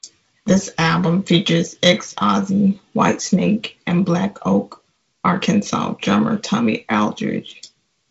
This album features ex-Ozzy, Whitesnake, and Black Oak Arkansas drummer Tommy Aldridge.